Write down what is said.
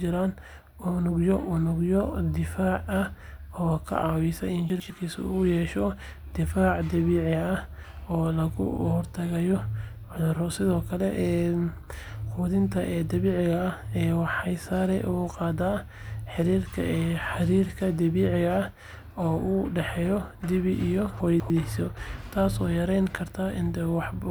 jira unugyo difaac ah oo kaa caawinaya in jirkiisa uu yeesho difaac dabiici ah oo looga hortago cudurrada. Sidoo kale, quudinta dabiiciga ah waxay sare u qaaddaa xiriirka dabiiciga ah ee u dhexeeya dibi iyo hooyadiis, taasoo yarayn karta